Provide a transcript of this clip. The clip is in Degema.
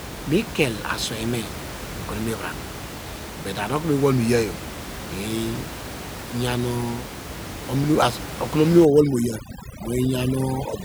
mikel aswei me nukro omovra but okono miwol miyaw yo mivi yanu ominowei okono ominowei owol moya